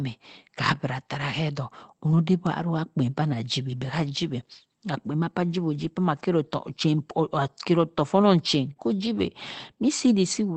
eh kah abira tara hee ddoh bohddik arua kpien ama jiwi, beh hajiweh akpien makwa amah yiw ohijibe amah kẹẹrottok foh nong chein ko joweh mi si iddik